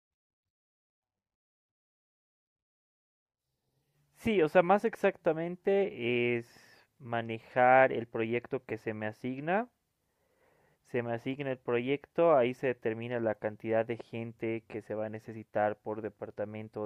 Sí, o sea, más exactamente es manejar el proyecto que se me asigna. Se me asigna el proyecto, ahí se determina la cantidad de gente que se va a necesitar por departamento